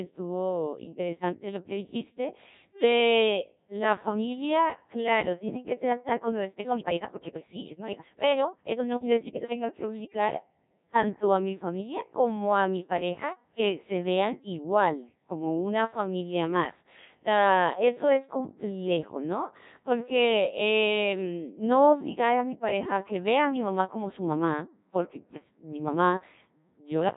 estuvo interesante lo que dijiste, de la familia, claro, tiene que tratar con respeto a mi pareja, porque pues sí, es mi pareja, pero eso no quiere decir que yo tenga que obligar tanto a mi familia como a mi pareja que se vean igual, como una familia más sea, eso es complejo, ¿no? Porque em, no obligar a mi pareja a que vea a mi mamá como su mamá, porque pues mi mamá, yo la